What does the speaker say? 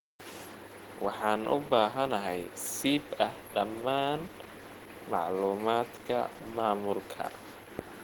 Waxaan u baahanahay sib ah dhammaan macluumaadka maamulka.